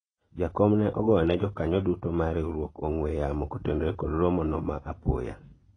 jakom ne ogoyone jokanyo duto mar riwruok ong'we yamo kotenore kod romo no ma apoya